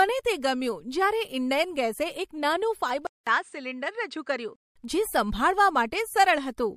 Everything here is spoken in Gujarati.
મને તે ગમ્યું જ્યારે ઈન્ડેન ગેસે એક નાનું ફાઈબર ગ્લાસ સિલિન્ડર રજૂ કર્યું જે સંભાળવા માટે સરળ હતું.